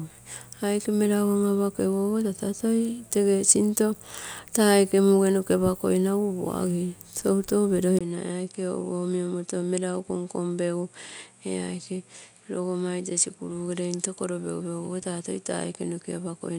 aike meragu an-apake guogo tata toi tege sinto taa aike muge noke apakoinagu puagi toutou peroinai aike opo oniomoto meragu konkonpegu ee aike logomma ite sikuru ere into kolopenpegutaa toi taa aike noke apakoinagua